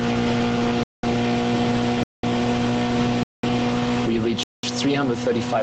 We reached 335